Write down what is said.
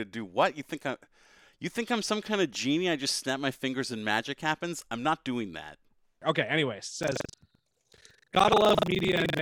do what you think i you think I'm some kind of genie? I just snap my fingers and magic happens? I'm not doing that. Okay, anyways, says Gotta love media in